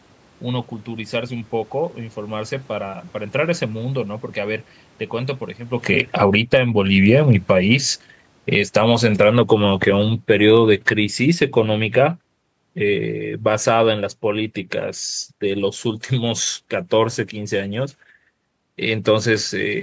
uno culturizarse un poco, informarse para, para entrar a ese mundo, ¿no? Porque, a ver, te cuento, por ejemplo, que ahorita en Bolivia, en mi país, estamos entrando como que a un periodo de crisis económica eh, basado en las políticas de los últimos 14 15 años. Entonces, eh,